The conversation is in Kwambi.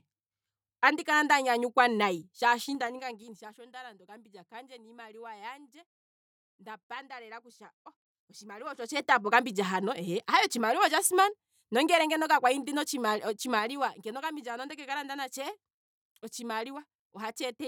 andi kala nda nyanyukwa nayi, shaashi onda landa okambindja kandje niimaliwa yandje, nda panda lela kutya otshimaliwa otsho tsheetapo okambindja hano aye otshimaliwa otsha simana, nongele ngeno ka kwali ndina otshimaliwa ngeno okambindja hano ondeke kalanda natshee, otshimaliwa ohatshi eta